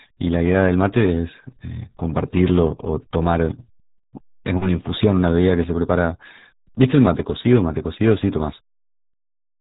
Y la idea del mate es eh, compartirlo o tomar, es una infusión, una bebida que se prepara ¿Viste el mate cocido? Mate cocido, sí, Tomás.